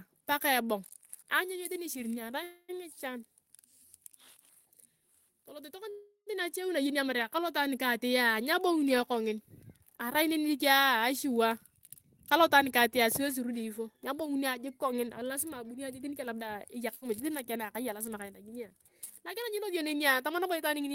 paka ebong anyun iyong tani ichirinia aria ngichaa. Tolot tokona tani achewi na iyeni iyong atamar kalot ayong nikatia nyabonguni ayong kongin aria neni jikia asure kalot ayong nika atia siwezi rudi hivyo nyabongunia jik kongin lasima abunia jik tani labda ejakar akumuj nake na akaia lasma lasima kainakini ayong, lakini ani ilosi iyong nenia tama nabo itaan nginia